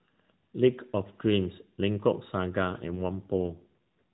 Lake of Dreams Lengkok Saga and Whampoa